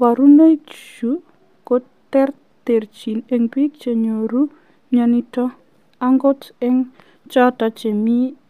Kaparunoi chu koterterchin eng piik chenyoor mionitok angot eng chotok chemii